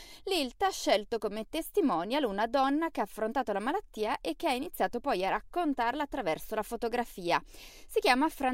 Lilt ha scelto come testimonial una donna che ha affrontato la malattia e che ha iniziato poi a raccontarla attraverso la fotografia. Si chiama